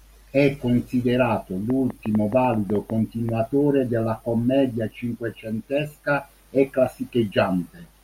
È considerato l'ultimo valido continuatore della commedia cinquecentesca e classicheggiante.